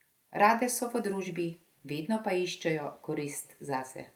Rade so v družbi, vedno pa iščejo korist zase.